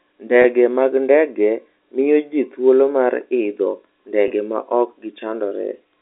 Ndege mag ndege miyo ji thuolo mar idho ndege maok gichandore.